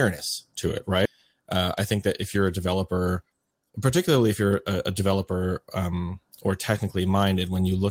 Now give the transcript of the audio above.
awareness to it, right? uh, I think that if you're a developer, particularly if you're a, a developer um, or technically minded, when you look